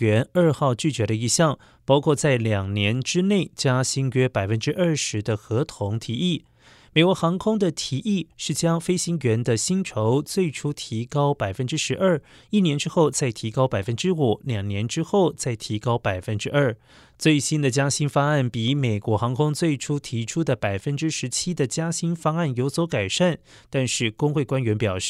员，二号拒绝了一项包括在两年之内加薪约百分之二十的合同提议。美国航空的提议是将飞行员的薪酬最初提高百分之十二，一年之后再提高百分之五，两年之后再提高百分之二。最新的加薪方案比美国航空最初提出的百分之十七的加薪方案有所改善，但是工会官员表